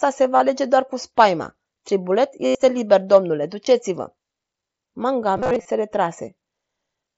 se va alege doar cu spaima, Tribulet este liber, domnule, duceți-vă. Montgomery se retrase.